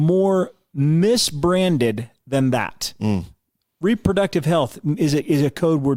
more misbranded than that. Mm. Reproductive health is a, is a code word